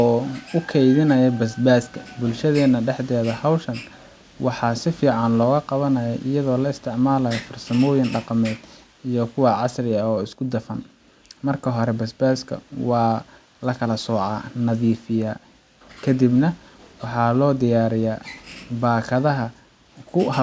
oo u kaydinaya basbaaska. Bulshadeena dhexdeeda, hawshan waxaa si fiican loo qabanayaa iyadoo la isticmaalayo farsamooyin dhaqameed iyo kuwo casri ah oo isku dhafan. Marka hore, basbaaska waa la kala soocaa, nadiifiyaa, kadibna waxaa loo diyaariyaa baakadaha ku